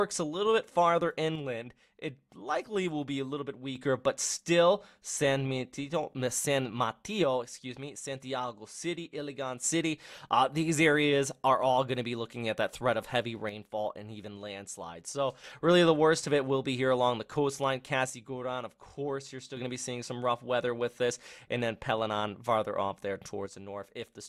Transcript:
works a little bit farther inland, it likely will be a little bit weaker, but still San Mateo, San excuse me, San Santiago City, Ilagan City. Uh, these areas are all going to be looking at that threat of heavy rainfall and even landslides. So really the worst of it will be here along the coastline. Casiguran, of course, you're still going to be seeing some rough weather with this. And then Palanan farther off there towards the north if the